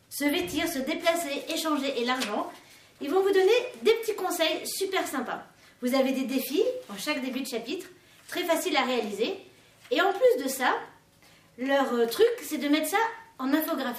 se vêtir, se déplacer, échanger et l'argent, ils vont vous donner des petits conseils super sympas. Vous avez des défis en chaque début de chapitre, très faciles à réaliser. Et en plus de ça, leur euh, truc, c'est de mettre ça en infographie.